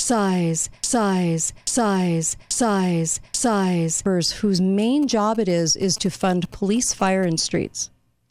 exercise members whose main job it is is to fund police, fire, and streets.